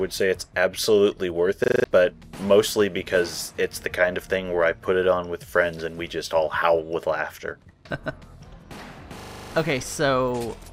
would say it's absolutely worth but mostly because it's the kind of thing where I put it on with friends and we just all howl with laughter. okay, so